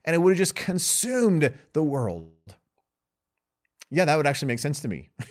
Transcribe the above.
and it would have just consumed the world yeah that would actually make sense to me